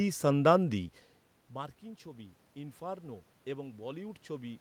সান্দাদি, মার্কিন ছবি, ইনফার্নো এবং বলিউড ছবি,